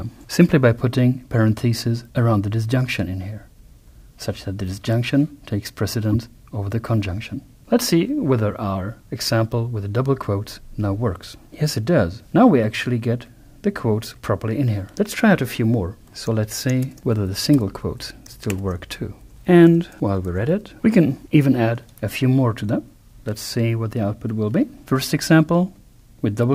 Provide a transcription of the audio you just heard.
simply by putting parentheses around the disjunction in here, such that the disjunction takes precedence over the conjunction. Let's see whether our example with the double quotes now works. Yes, it does. Now we actually get the quotes properly in here. Let's try out a few more. So let's see whether the single quotes still work too. And while we're at it, we can even add a few more to them. Let's see what the output will be. First example with double